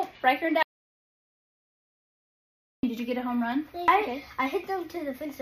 Riker and Did you get a home run? I, okay. I hit them to the fence.